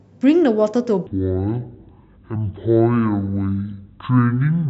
bring the water to a boil and pour it away draining